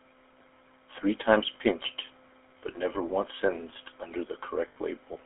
Three times pinched, but never once sentenced under the correct label.